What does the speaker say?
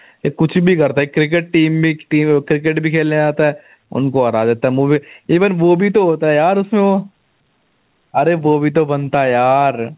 ये कुछ भी करता है क्रिकेट टीम भी टीम क्रिकेट भी खेलने आता है उनको हरा देता है मूवी इवन वो भी तो होता है यार उसमें वो अरे वो भी तो बनता है यार